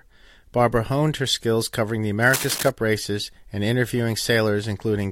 Barbara honed her skills covering the America's Cup races and interviewing sailors including